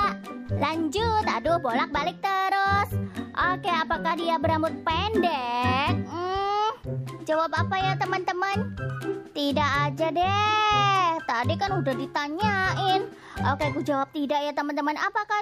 Lanjut, aduh bolak-balik terus. Oke, apakah dia berambut pendek? Hmm, jawab apa ya teman-teman? Tidak aja deh. Tadi kan udah ditanyain. Oke, aku jawab tidak ya teman-teman. Apakah